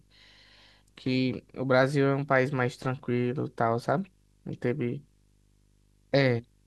que o Brasil é um país mais tranquilo e tal, sabe? Não teve. É,